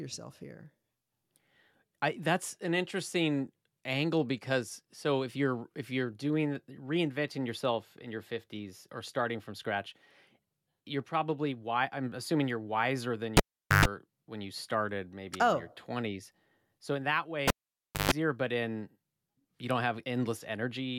yourself here I, that's an interesting angle because so if you're if you're doing reinventing yourself in your 50s or starting from scratch you're probably why I'm assuming you're wiser than were when you started maybe oh. in your 20s so in that way, easier, but in you don't have endless energy,